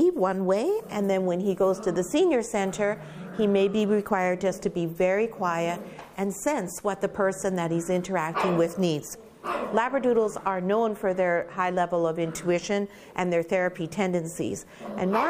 one way. And then when he goes to the senior center, he may be required just to be very quiet and sense what the person that he's interacting with needs. Labradoodles are known for their high level of intuition and their therapy tendencies. And